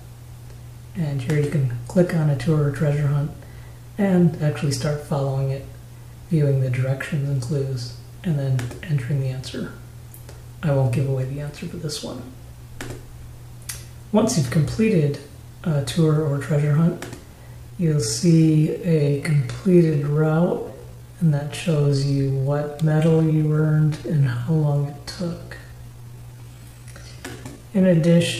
and here you can click on a tour or treasure hunt and actually start following it viewing the directions and clues, and then entering the answer. I won't give away the answer for this one. Once you've completed a tour or treasure hunt, you'll see a completed route and that shows you what medal you earned and how long it took. In addition,